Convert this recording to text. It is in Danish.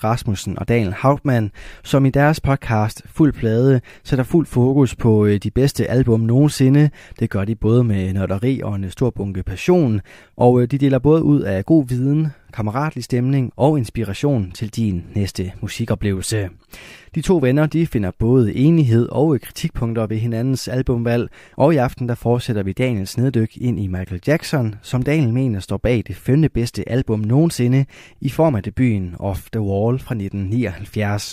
Rasmussen og Daniel Hauptmann, som i deres podcast Fuld Plade sætter fuld fokus på øh, de bedste album nogensinde. Det gør de både med nørderi og en stor bunke passion, og øh, de deler både ud af god viden, kammeratlig stemning og inspiration til din næste musikoplevelse. De to venner de finder både enighed og kritikpunkter ved hinandens albumvalg, og i aften der fortsætter vi Daniels neddyk ind i Michael Jackson, som Daniel mener står bag det femte bedste album nogensinde i form af debuten Off the Wall fra 1979.